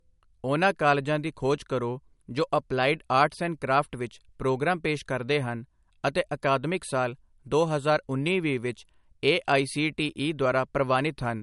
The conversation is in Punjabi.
ਉਹਨਾਂ ਕਾਲ਼ਜਾਂ ਦੀ ਖੋਜ ਕਰੋ ਜੋ ਅਪਲਾਈਡ ਆਰਟਸ ਐਂਡ ਕ੍ਰਾਫਟ ਵਿੱਚ ਪ੍ਰੋਗਰਾਮ ਪੇਸ਼ ਕਰਦੇ ਹਨ ਅਤੇ ਅਕਾਦਮਿਕ ਸਾਲ ਦੋ ਹਜ਼ਾਰ ਉੱਨੀ ਵੀਹ ਵਿੱਚ A I C T E ਦੁਆਰਾ ਪ੍ਰਵਾਨਿਤ ਹਨ